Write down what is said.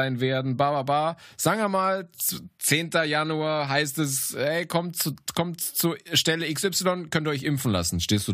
sein werden, ba, ba, ba. Sagen wir mal, 10. Januar heißt es, ey, kommt zu, kommt zu Stelle XY, könnt ihr euch impfen lassen. Stehst du